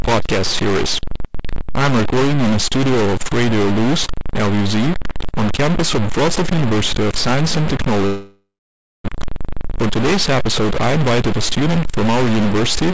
podcast series. I'm recording in a studio of Radio Luz, LUZ, on campus of Wrocław University of Science and Technology. For today's episode, I invited a student from our university